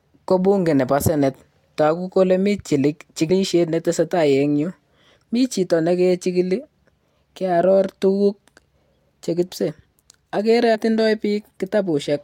kobunge nebosenate ttoku kole mii chkilishet netesetai en yuu michito nekechikili keoror tukul chekitepsen okere tindo biik kitabushek